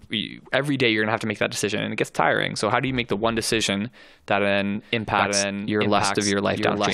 every day you're gonna have to make that decision and it gets tiring. So, how do you make the one decision that then impacts your rest of your life downstream